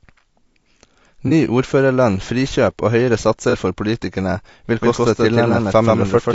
Ny ordførerlønn, frikjøp og høyere satser for politikerne, vil koste tilnærmet 540